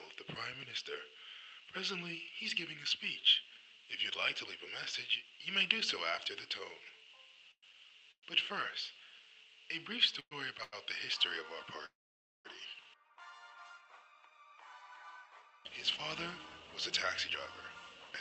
of the Prime Minister. Presently, he's giving a speech. If you'd like to leave a message, you may do so after the tone. But first, a brief story about the history of our party. His father was a taxi driver, and